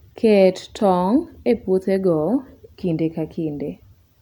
Ket tong' e puothego kinde ka kinde